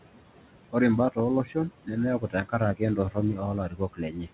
Ore imbat ooloshon nemeeku tenkaraki entorroni oolarikon lenye